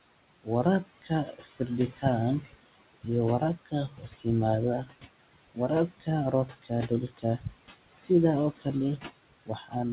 waraabka firdhis ahaan, iyo waraabka hoose. Waraabka roobka dhulka, sidoo kale, waxa